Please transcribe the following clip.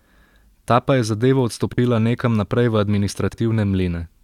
Ta pa je zadevo odstopila nekam naprej v administrativne mline.